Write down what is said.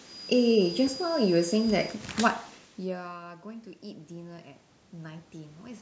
eh just now you were saying that what you're going to eat dinner at nineteen what is